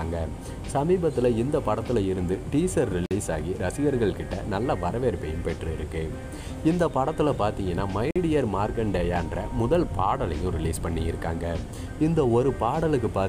சமீபத்தில் இந்த படத்தில் இருந்து டீசர் ரிலீஸ் ஆகி ரசிகர்கள் கிட்ட நல்ல வரவேற்பையும் பெற்றிருக்கு இந்த படத்தில் பார்த்தீங்கன்னா மைடியர் மார்க்கண்டேயான்ற முதல் பாடலையும் ரிலீஸ் பண்ணியிருக்காங்க இந்த ஒரு பாடலுக்கு